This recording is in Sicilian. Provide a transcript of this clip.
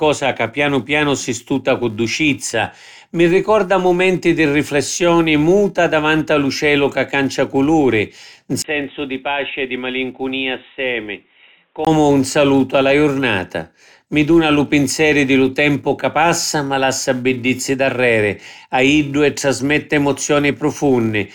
cosa ca pianu pianu si stuta cu ducizza; mi ricorda mumenti di riflessioni muta davanti a lu cielu ca cancia culuri, ‘n sensu di paci e di malincunia assemi, come ‘n salutu a la jurnata. Mi duna lu pinzeri di lu tempu ca passa ma lassa biddizzi darreri a iddu e trasmetti emozioni prufunni,